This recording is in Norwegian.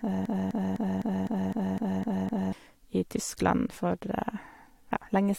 i Tyskland for, ja, lenge